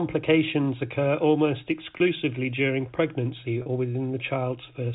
complications occur almost exclusively during pregnancy or within the child's first